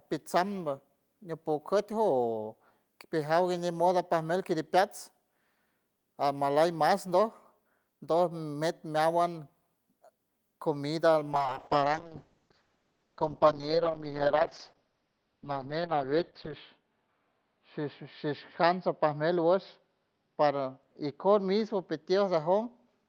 apetsamba niopo cotguo oo kipejauguie ni ñimoda pamelt kiripats almalay mas dog dog met meawuand comida alma parant compañero mijerast najñe naigueitshish shis shis sijansa pajme lugoudsh par ikods mismo pitior ajiom.